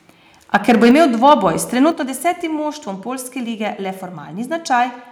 A ker bo imel dvoboj s trenutno desetim moštvom poljske lige le formalni značaj,